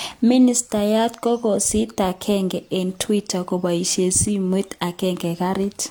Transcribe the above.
Ministayat kokasitakandage eng Twitter koboishen simoit kogete garit